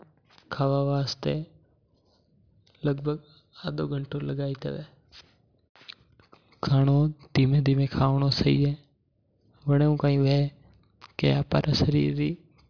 खावा में लागे।